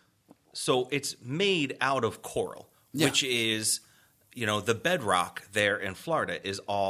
So it's made out of coral, yeah. which is you know the bedrock there in Florida is